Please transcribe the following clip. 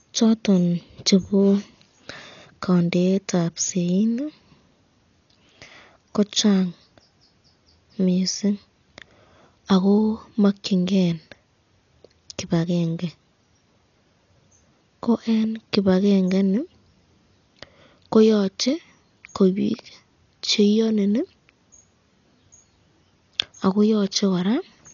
choton chebo kondeetab sain kochang missing ako mongyingen kipakenge, ko en kipakengeni koyoche ko biik cheiyonin akoyoche kora